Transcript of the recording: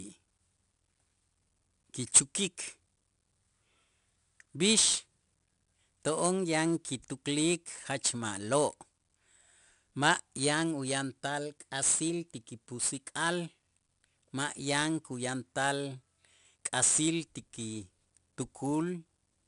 kichukik b'ix to'on yan kituklik jach ma'lo', ma' yan uyantal k'asil ti kipusik'al ma' yan kuyantal k'asil ti kitukul